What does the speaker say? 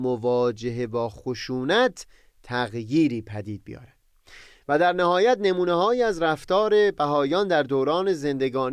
مواجهه با خشونت تغییری پدید بیارد و در نهایت نمونه های از رفتار بهایان در دوران زندگانی